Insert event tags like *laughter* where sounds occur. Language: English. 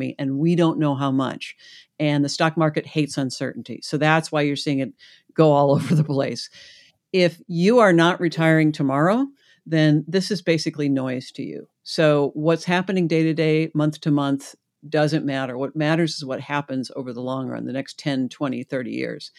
and we don't know how much. And the stock market hates uncertainty. So that's why you're seeing it go all *laughs* over the place. If you are not retiring tomorrow, then this is basically noise to you. So what's happening day to day, month to month, doesn't matter. What matters is what happens over the long run, the next 10, 20, 30 years.